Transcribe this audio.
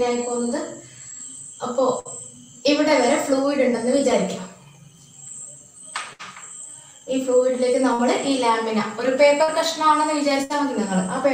ഇങ്ങനെയായി പോകുന്നത് അപ്പോൾ ഇവിടെ വരെ ഫ്ലൂയിഡ് ഉണ്ടെന്ന് വിചാരിക്കാം ഈ ഫ്ലൂയിഡിലേക്ക് നമ്മൾ ഈ ലാമിന ഒരു പേപ്പർ കഷ്ണമാണെന്ന് വിചാരിച്ചാൽ മതി നിങ്ങൾ ആ